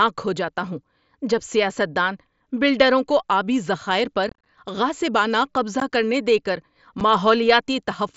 ہو جاتا ہوں جب سیاست دان بلڈروں کو آبی ذخائر پر غاصبانہ قضہ کرنے دے کر ماحولیاتی تحفظ